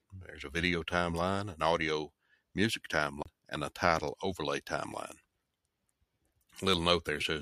There's a video timeline, an audio music timeline, and a title overlay timeline. little note there says